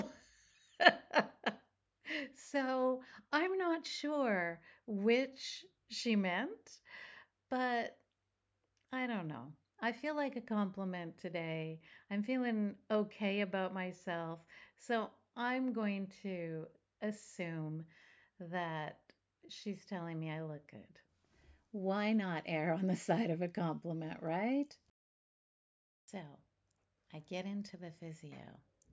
so I'm not sure which she meant, but I don't know. I feel like a compliment today. I'm feeling okay about myself. So I'm going to assume that she's telling me I look good. Why not err on the side of a compliment, right? So I get into the physio